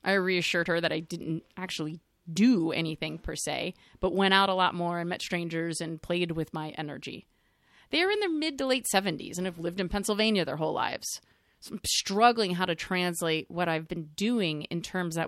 I reassured her that I didn't actually do anything per se, but went out a lot more and met strangers and played with my energy. They are in their mid to late 70s and have lived in Pennsylvania their whole lives. So I'm struggling how to translate what I've been doing in terms that